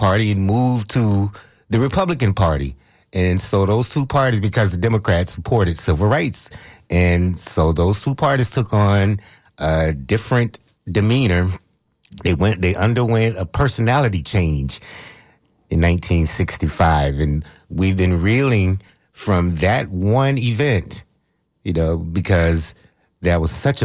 Party and move to the Republican Party. And so those two parties, because the Democrats supported civil rights, and so those two parties took on a different demeanor. They went, they underwent a personality change in 1965, and we've been reeling from that one event, you know, because that was such a